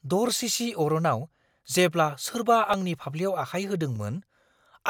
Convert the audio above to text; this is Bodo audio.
दरसिसि अरनाव जेब्ला सोरबा आंनि फाफ्लिआव आखाय होदोंमोन,